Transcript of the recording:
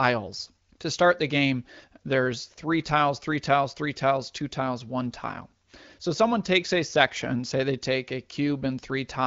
tiles. To start the game, there's three tiles, three tiles, three tiles, two tiles, one tile. So someone takes a section, say they take a cube and three